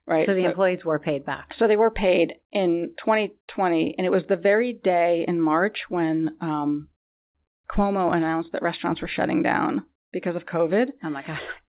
Right. So the so, employees were paid back. So they were paid in 2020, and it was the very day in March when um, Cuomo announced that restaurants were shutting down because of COVID. Oh my god!